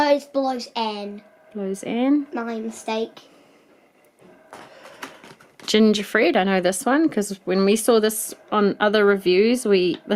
No, it's Blows Anne. Blows Anne. My mistake. Ginger Fred, I know this one because when we saw this on other reviews, we